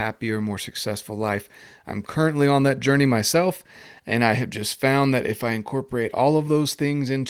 happier, more successful life. I'm currently on that journey myself, and I have just found that if I incorporate all of those things into